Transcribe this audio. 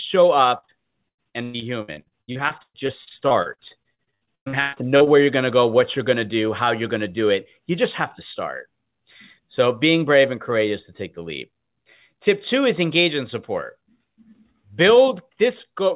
show up and be human. You have to just start. You don't have to know where you're going to go, what you're going to do, how you're going to do it. You just have to start. So being brave and courageous to take the leap. Tip two is engage in support. Build this go